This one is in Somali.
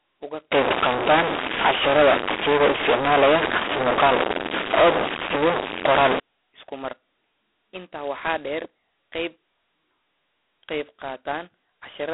uga qayb qaataan casharrada iyagoo isticmaalaya muuqaal, cod, iyo qoraal isku mar. Intaa waxaa dheer, qeeb qeeb qaataan casharada